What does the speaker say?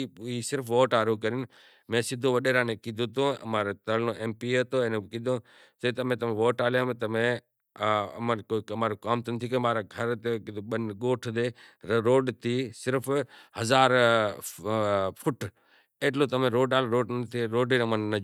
ایم پی اے ہتو بیزو تمارو کام نتھی کرتو، امیں کیدہو صرف ہیک ہزار فوٹ روڈ امیں ہال پنڑ ای اماں نے